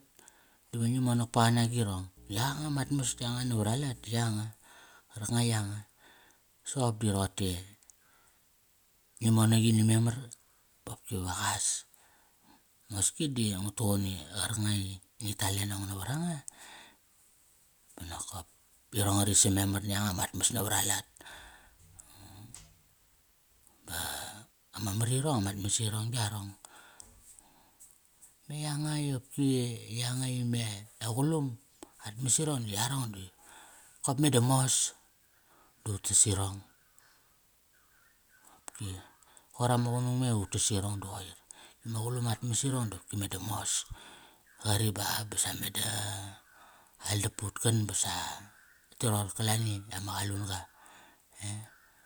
ba va ngi monak paqaqa nagirong? Yanga mat mas yanga navara lat di yanga. Qarkanga yanga, soqop di roqote, ngi monak ini memar bopki va qas. Mosngi di ngu tuuqn i qarkanga i ngi tal e nong navar anga, ba nokop irong ngari sam memar na yanga mat mas navaralat. ba ama mar irong amat mas irong yarong. Me yanga i opki, yanga i me, e qulum at mas irong di yarong di kop me da mos da utas irong. Qopki qoir ama qunung me di utas irong. Me qulum atmas irong dopki me da mas. Qari ba, ba sa meda aldap pa ut-kan basa, tote ror kalani i ama qalun-gai